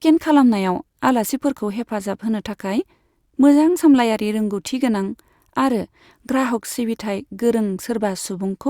इन खालामनायाव आलासिफोरखौ हेफाजाब होनो थाखाय मोजां सामलायारि रोंगथि गोनां आरो ग्राहक सिबिथाइ गोरों सोरबा सुबुंखौ